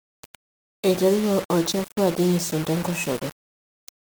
eiterru olchafu ajing isunda enkoshoke